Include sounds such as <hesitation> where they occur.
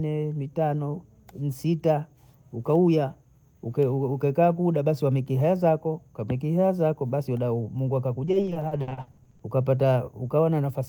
minne mitano misita ukauya uka <hesitation> ukakaa kuda basi wameki hea zako, kameki hea zako basi wedau Mungu akakujayia hada ukapata ukaona nafasi